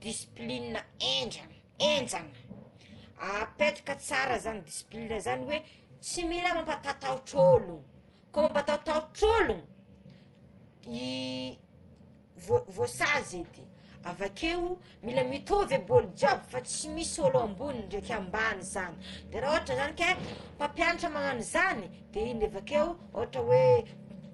discipligna endrana enjana apetraka tsara zany discipligna zany oe tsy mila mampatahotahotro olo ko mba mapatahotahotr'olo i vo- vosazy edy avakeo mila mitovy olojiaby fa tsy misy olo ambony dreky ambany zany de raha oatra zagny ke mpampianatra magnagno zagny de igny avakeo otra oé